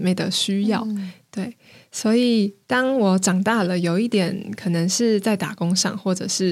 妹的需要？对。所以，当我长大了，有一点可能是在打工上，或者是